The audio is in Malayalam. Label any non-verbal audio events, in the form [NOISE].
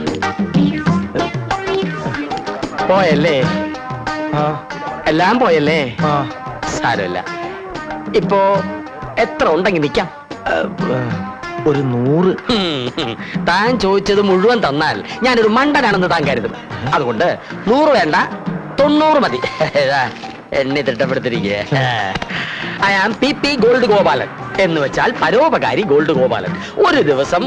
പോയല്ലേ എല്ലാം പോയല്ലേ സാരമില്ല ഇപ്പോ എത്ര ഉണ്ടെങ്കിൽ നിൽക്കാം ഒരു നൂറ് താൻ ചോദിച്ചത് മുഴുവൻ തന്നാൽ ഞാനൊരു മണ്ടനാണെന്ന് താൻ കരുതും അതുകൊണ്ട് നൂറ് വേണ്ട തൊണ്ണൂറ് മതി [LAUGHS] എന്നെ തിട്ടപ്പെടുത്തിരിക്കേ I [LAUGHS] am P P gold Gopalan എന്ന് വെച്ചാൽ പരോപകാരി ഗോൾഡ് ഗോപാലൻ ഒരു ദിവസം